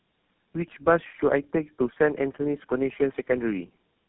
which bus should I take to Saint Anthony's Canossian Secondary